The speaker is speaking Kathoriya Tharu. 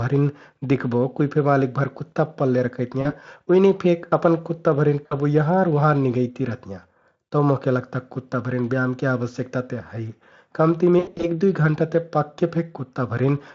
दिख्बो कुइ फे मालिकभर कुत्‍ता पल्ले रखैतियाँ । उइने फेक अपन कुत्‍ताभरिन कबु यहँर उहँर निगैति रखैतियाँ तौ मोहके लगता कुत्‍ताभरिन ब्यायामके आवश्यकता ते है । कम्तिमे एक, दुइ घण्टा ते पक्के फे कुत्‍ताभरिन